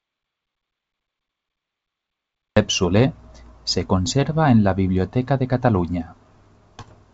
Josep Soler se conserva en la Biblioteca de Cataluña.